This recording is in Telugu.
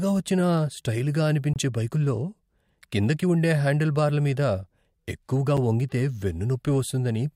వచ్చిన, స్టైలుగా అనిపించే బైకుల్లో కిందికి ఉండే హ్యాండిల్బార్ల మీద ఎక్కువగా వంగితే వెన్నునొప్పి వస్తుందని